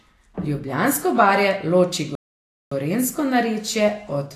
Ljubljansko barje loči gorenjsko narečje od